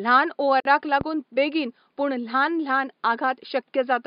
ल्हान ओअराक लागून बेगीन पूण ल्हान ल्हान आघात शक्य जातात.